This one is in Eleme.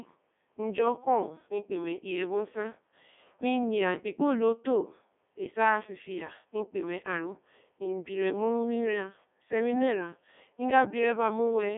nja ɔkɔɔ nwii kpennwɛm'iɛ bo ñsã. nwii nnyia kpikpee lo too esaa fifia nwii mkpennwɛ m'a. mbire mmu wɛɛɛ.